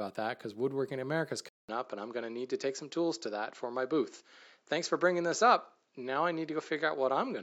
about that because Woodworking America is coming up and I'm going to need to take some tools to that for my booth. Thanks for bringing this up. Now I need to go figure out what I'm going